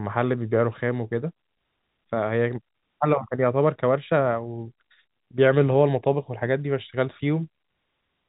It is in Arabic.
محل بيبيع رخام وكده فهي محل هو كان يعتبر كورشة وبيعمل اللي هو المطابخ والحاجات دي فاشتغلت فيهم